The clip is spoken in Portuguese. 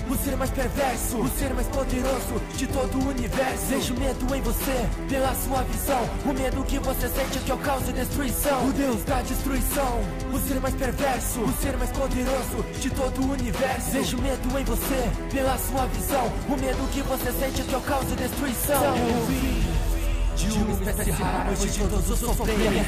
o ser mais perverso, o ser mais poderoso de todo o universo Vejo medo em você, pela sua visão O medo que você sente é que eu é causo destruição O Deus da destruição O ser mais perverso, o ser mais poderoso de todo o universo Vejo medo em você, pela sua visão O medo que você sente é que eu é causo destruição Eu vim de uma espécie rara, pois de todos eu sobrei A